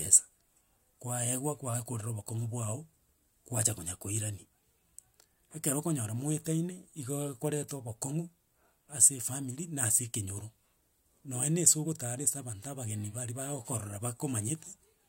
kwaewa kwakorera obokong'u bwago, kwacha konya koirania. Ekero okonyora moetaine, igo ekoreta obokong'u ase efamiri, na ase ekenyoro. Nonya ase ogotara ase abanto abageni bari bagokorora bakomanyete,